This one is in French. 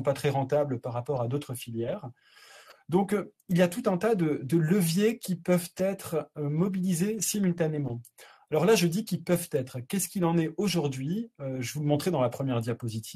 pas très rentables par rapport à d'autres filières. Donc, euh, il y a tout un tas de leviers qui peuvent être euh, mobilisés simultanément. Alors là, je dis qu'ils peuvent être. Qu'est-ce qu'il en est aujourd'hui euh, Je vous le montrais dans la première diapositive.